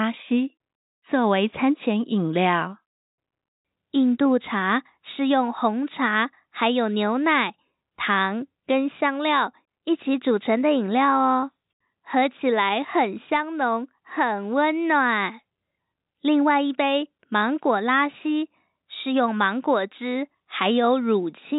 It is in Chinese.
西作为餐前饮料。印度茶是用红茶、还有牛奶、糖跟香料一起煮成的饮料哦，喝起来很香浓，很温暖。另外一杯。芒果拉西是用芒果汁还有乳清